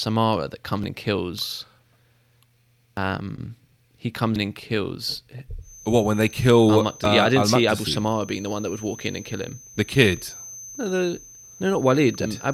Samara that comes in and kills? Um, he comes in and kills. What when they kill? Uh, yeah, I uh, didn't see Abu Samara being the one that would walk in and kill him. The kid. No, the, no, not Walid. Um, Walid. Um, Abu Samara